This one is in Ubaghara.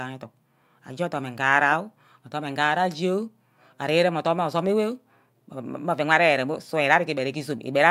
igaha educk aje odum igara oh, odum ngara aje oh, ari erem odum osume iyea oh, mme oven wor arear rem oh sughuren ire igbere ke izone igbere